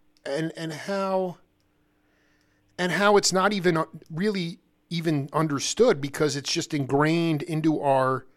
and and how and how it's not even uh, really even understood because it's just ingrained into our